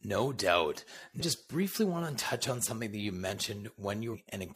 No doubt. just briefly want to touch on something that you mentioned when you and